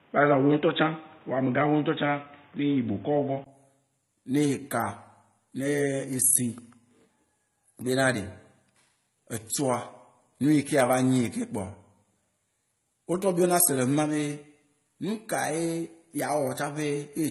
par exemple míawo ŋutɔ tsã, wò ame gã xo ŋutɔ tsã, ne eyi bokɔ wò gbɔ, ne eka, ne esi bena ɖe etsɔa, nuyike ava nyi eyikeye kpoa, wó trɔ biɔ na se le fima be nuka ye yeawɔ tsaƒe ye